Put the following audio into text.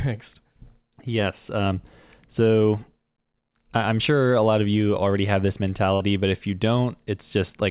next. Yes. Um, so I- am sure a lot of you already have this mentality, but if you don't, it's just like